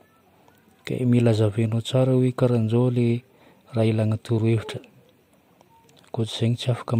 Mila hazavainao tsara hoe karan'izao ilay raha ilana torohevitra. Koa tsy izegny tsy afaka